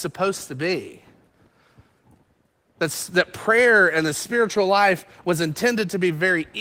supposed to be. That's, that prayer and the spiritual life was intended to be very